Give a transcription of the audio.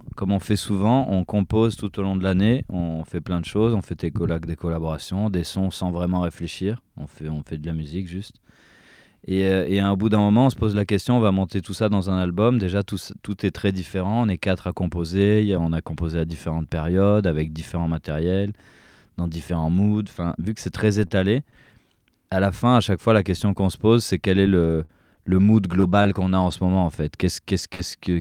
comme on fait souvent, on compose tout au long de l'année, on fait plein de choses, on fait des, des collaborations, des sons sans vraiment réfléchir, on fait, on fait de la musique juste. Et, au euh, un bout d'un moment, on se pose la question, on va monter tout ça dans un album. Déjà, tout, tout est très différent. On est quatre à composer, on a composé à différentes périodes, avec différents matériels, dans différents moods. Enfin, vu que c'est très étalé, à la fin, à chaque fois, la question qu'on se pose, c'est quel est le, le mood global qu'on a en ce moment en fait. Qu'est-ce qu'est-ce qu'est-ce que